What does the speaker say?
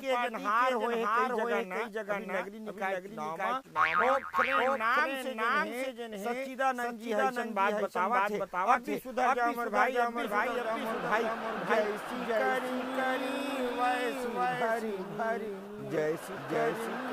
party के जनहार हो है कई जगह ना अभी नगरी निकाय चुनाव में ओखरे नाम से जन है सच्चिदानंद जी ऐसा बात बतावा थे अब भी सुधर जाओ मोर भाई अब भी सुधर जाओ मोर भाई जैसी करनी वैसी भरनी जैसी